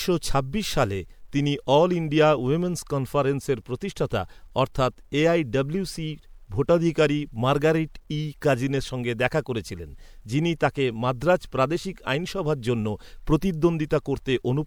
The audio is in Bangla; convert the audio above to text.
ছাব্বিশ সালে, তিনি all India women's conference, AIWC এর প্রতিষ্ঠাতা ভোটাধিকারী মার্গারেট ই. কাজিনের সাথে দেখা করেছিলেন, যিনি তাকে মাদ্রাজ প্রাদেশিক আইনসভার জন্য প্রতিদ্বন্দ্বিতা করতে